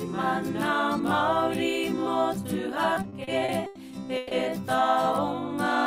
mana Māori mō tuhake, he taonga